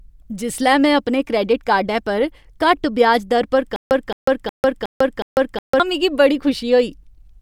जिसलै में अपने क्रैडिट कार्डै पर घट्ट ब्याज दर पर मिगी बड़ी खुशी होई।